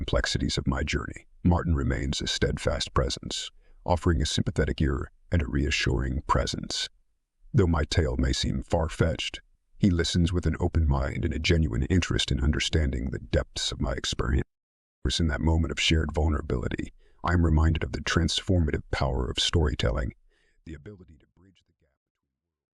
complexities of my journey, Martin remains a steadfast presence, offering a sympathetic ear and a reassuring presence. Though my tale may seem far fetched, he listens with an open mind and a genuine interest in understanding the depths of my experience. In that moment of shared vulnerability, I am reminded of the transformative power of storytelling, the ability to bridge the gap between worlds,